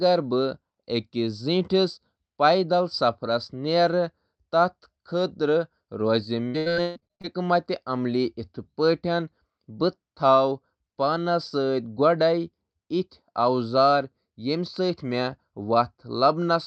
اگر بہٕ پیدل سفر۔ بہٕ نِنہٕ تِم چیز، یِم میانہِ خٲطرٕ مددگار آسن۔ تہٕ بہٕ نِنہٕ واریٛاہ کھٮ۪ن تہٕ چیٚنہٕ۔ بہٕ نِنہٕ ایمرجنسی ٹینٹ۔ تہٕ تِم ہتھیار یِم مےٚ ہنگٲمی حالاتن